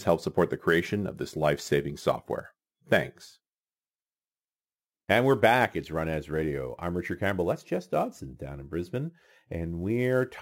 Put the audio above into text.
help support the creation of this life saving software. Thanks. And we're back. It's Run As Radio. I'm Richard Campbell. That's Jess Dodson down in Brisbane. And we're